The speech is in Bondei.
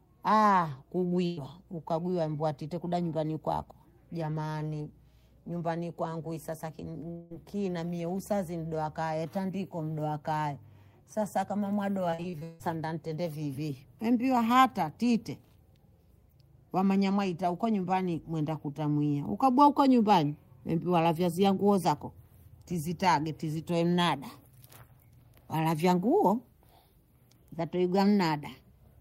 kubwiwa, ukabwiwa mbwa tite kuda nyumbani kwako, jamani nyumbani kwangu hii sasa kin- nii- kina kina mie usazi nidoha akae, atandiko mdoha akae, sasa kama mwadoha hivyo, hasa nda ntende vivi, hembiwa hata tite, wamanya mwaita huko nyumbani Mwenda kutamwiya, ukabuha huko nyumbani, wembiwa lavyazia nguo zako, tizitage, tizitoe mnada, walavyaa nguo, tatwiiga mnada,